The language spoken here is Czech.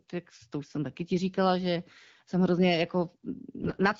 jak to už jsem taky ti říkala, že jsem hrozně jako, na, na co